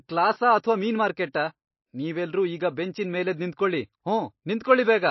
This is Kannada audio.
ಕ್ಲಾಸಾ ಅಥ್ವಾ ಮೀನ್ ಮಾರ್ಕೆಟ್ಟಾ? ನೀವೆಲ್ರೂ ಈಗ ಬೆಂಚಿನ್ ಮೇಲೆದ್ದ್ ನಿಂತ್ಕೊಳಿ, ಹೂಂ! ನಿಂತ್ಕೊಳಿ ಬೇಗ!